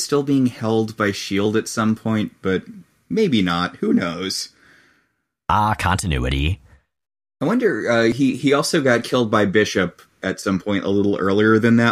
still being held by S.H.I.E.L.D. at some point, but maybe not. Who knows? Ah, continuity. I wonder, uh, he, he also got killed by Bishop at some point a little earlier than that,